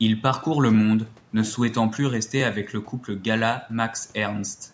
Il parcourt le monde, ne souhaitant plus rester avec le couple Gala-Max Ernst.